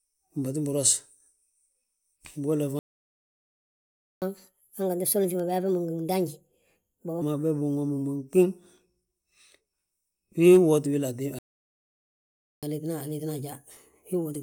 mbatu biros, bigolla faŋ han ganti fsolin fi ma biyaa fi mo ngi ntaanji, bogo ma bee bi unwomi umom ɓiŋ. Wii wooti wil a liitina, aliitina ajaa, wii wwooti